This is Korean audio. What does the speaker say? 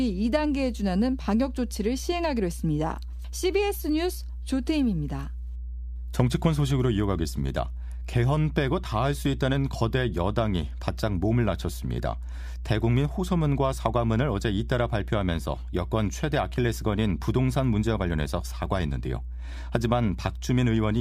2단계에 준하는 방역 조치를 시행하기로 했습니다. CBS 뉴스 조태임입니다. 정치권 소식으로 이어가겠습니다. 개헌 빼고 다 할 수 있다는 거대 여당이 바짝 몸을 낮췄습니다. 대국민 호소문과 사과문을 어제 잇따라 발표하면서 여권 최대 아킬레스건인 부동산 문제와 관련해서 사과했는데요. 하지만 박주민 의원이